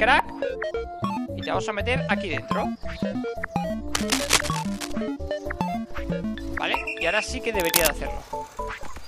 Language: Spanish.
crack. Y te vamos a meter aquí dentro. Vale, y ahora sí que debería de hacerlo.